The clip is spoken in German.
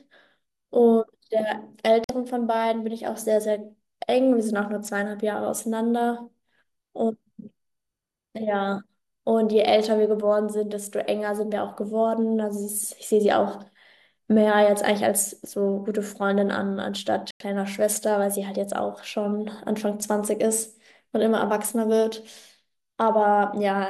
Und der älteren von beiden bin ich auch sehr, sehr eng. Wir sind auch nur zweieinhalb Jahre auseinander. Ja, und je älter wir geworden sind, desto enger sind wir auch geworden. Also sie ist, ich sehe sie auch mehr jetzt eigentlich als so gute Freundin an, anstatt kleiner Schwester, weil sie halt jetzt auch schon Anfang 20 ist und immer erwachsener wird. Aber ja,